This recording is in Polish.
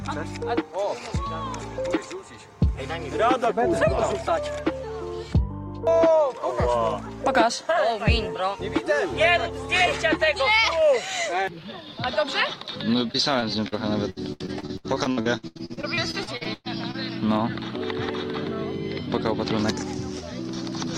chcesz? O! Musisz rzucić. Ej, daj mi Rada, będę rzucać. O, pokaż to. Pokaż. O, win, bro. Nie widzę. Nie rób zdjęcia tego. A dobrze? No, pisałem z nim trochę nawet. Poka nogę. Zrobiłeś wcześniej. No. Pokał patronek.